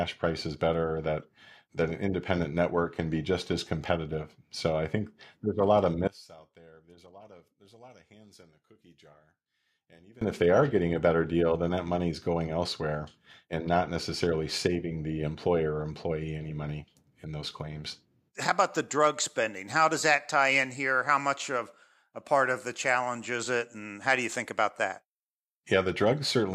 price is better, that that an independent network can be just as competitive. So I think there's a lot of myths out there. There's a lot of there's a lot of hands in the cookie jar. And even if they are getting a better deal, then that money is going elsewhere and not necessarily saving the employer or employee any money in those claims. How about the drug spending? How does that tie in here? How much of a part of the challenge is it? And how do you think about that? Yeah, the drugs certainly